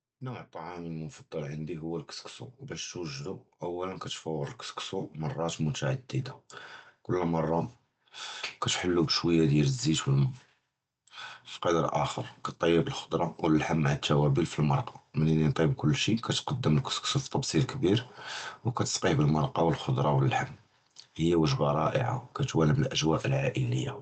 נוּע אֶל-טַעַאם אֶל-מֻפַּדַל עַנְדִי הוּוּ אֶל-כֻּסְכּוּסּוּ, בַּשּׁ תּוֹגְּדוּ אוּלָא כַּתְפוֹר אֶל-כֻּסְכּוּסּוּ מַרָאט מֻתַעַדִידָה, כּּוּל מַרָה כַּתְחַלוּ בְּשׁוּיָּא דִּיַּאל אֶל-זֵּית וְאֶל-מַא. פִּקְדַּר אַחֶר כַּתְטִיב אֶל-חֻדְרָה וְאֶל-לַחְמּ עִם אֶל-תַּוַּאבְּל פִי אֶל-מַרְקָה, מִן יִתְטִיב כֻּל שִׁיּוּ, כַּתְקַדַּם אֶל-כֻּסְכּוּסּוּ פִי טַבְּסִי קְבִּיר וְכַתְסַקִּיּוּ בְּאֶל-מַרְקָה וְאֶל-חֻדְרָה וְאֶל-לַחְמּ, הִיּוּ וַגְ'בָּה רַאִעָה כַּתּוֹאַלְמּ אֶל-אְגְּוָוא אֶל-עַאִילִיָה.